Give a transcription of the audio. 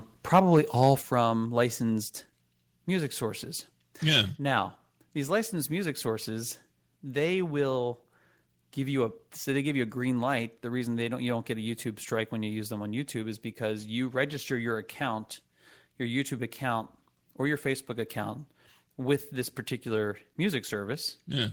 probably all from licensed music sources yeah now these licensed music sources they will give you a so they give you a green light the reason they don't you don't get a youtube strike when you use them on youtube is because you register your account your youtube account or your Facebook account with this particular music service. Yeah.